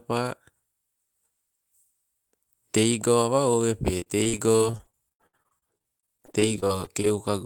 lopa teigo awa owepe, teigo, teigo keukago